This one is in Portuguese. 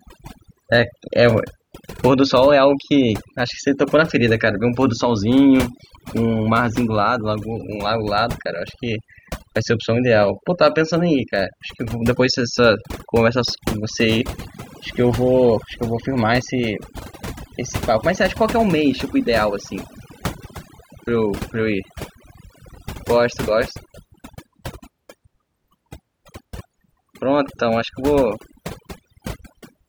É, é, Pôr do sol é algo que acho que você tocou na ferida, cara. Ver um pôr do solzinho, um marzinho do lado, lago- um lago do lado, cara. Acho que vai ser a opção ideal. Pô, tava pensando em ir, cara. Acho que eu vou, depois dessa conversa so, com você aí, acho que eu vou, acho que eu vou firmar esse, esse papo. Mas você acha qual que é o mês, tipo, ideal, assim, pra eu, pra eu ir? Gosto, gosto. Pronto, então acho que eu vou.